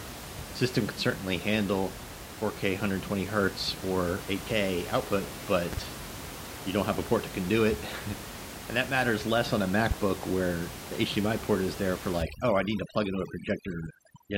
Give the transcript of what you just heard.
system can certainly handle 4K 120 hertz or 8K output, but you don't have a port that can do it. And that matters less on a MacBook where the HDMI port is there for like, oh, I need to plug into a projector, you